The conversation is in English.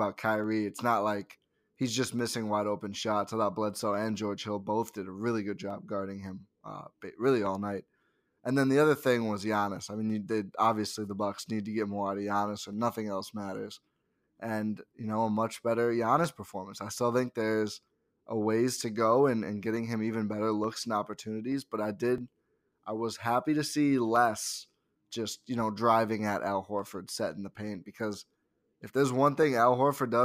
about Kyrie. It's not like he's just missing wide open shots. I thought Bledsoe and George Hill both did a really good job guarding him, uh, really all night. And then the other thing was Giannis. I mean, you did obviously the Bucks need to get more out of Giannis, and nothing else matters. And you know, a much better Giannis performance. I still think there's a ways to go in getting him even better looks and opportunities. But I did, I was happy to see less just you know driving at Al Horford setting the paint because if there's one thing Al Horford does